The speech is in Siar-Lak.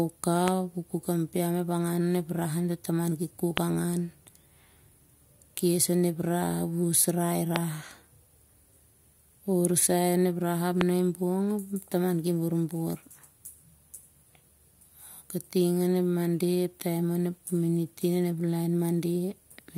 kaukau ap kuk piam ap amtoh taman ki angan rah. kes on ep rah ap husrai rah, husrai on ep rah ap ep amtoh taman ki borbor. kating on ep monde met